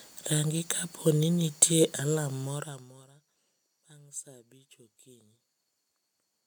rangi kapo ni nitie alarm moro amora bang' saa abich okinyi